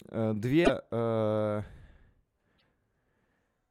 две